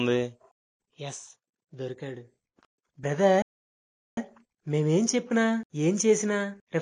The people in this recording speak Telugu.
ఉంది ఎస్ దొరికాడు బ్రదర్ మేమేం చెప్పినా ఏం చేసినా